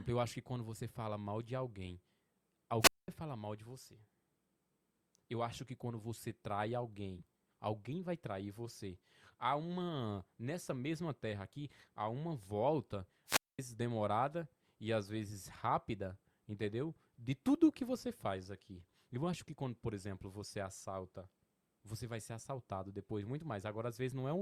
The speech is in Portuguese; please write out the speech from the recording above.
eu acho que quando você fala mal de alguém, alguém vai falar mal de você. Eu acho que quando você trai alguém, Alguém vai trair você. Há uma. Nessa mesma terra aqui, há uma volta, vezes demorada e às vezes rápida, entendeu? De tudo o que você faz aqui. Eu acho que quando, por exemplo, você assalta, você vai ser assaltado depois, muito mais. Agora, às vezes, não é um